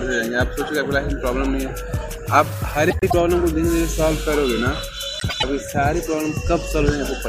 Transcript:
बढ़ते जाएंगे आप सोचोगे आपकी लाइफ में प्रॉब्लम नहीं है आप हर एक प्रॉब्लम को धीरे धीरे सॉल्व करोगे ना अभी सारी प्रॉब्लम कब सॉल्व होगी आपको